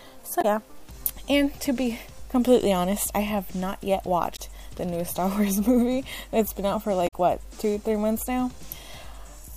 So, yeah. And to be completely honest, I have not yet watched the new Star Wars movie. It's been out for like, what, two, three months now?